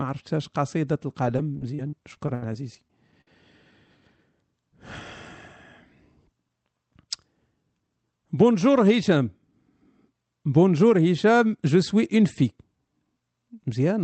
عرفتش قصيده القلم مزيان شكرا عزيزي Bonjour Hicham. Bonjour Hicham, je suis une fille. je suis